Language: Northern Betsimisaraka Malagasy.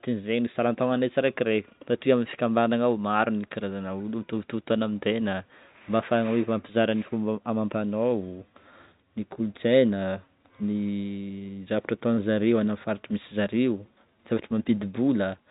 agnatin' izegny ny salantaognanay tsiraikiraiky satria amin'ny fikambagnana ao maro ny karazana olo mitovitovy taona amin'ny tena, mba afahagna hoe mifampizara ny fomba amampanao, ny kolontsaina, ny zavatra ataon'ny zareo amin'ny faritry misy zareo, zavatra mampidibola